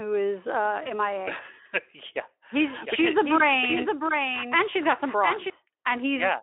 who is uh, MIA. yeah. He's, because- she's the brain and she's got some bronze and he's yeah.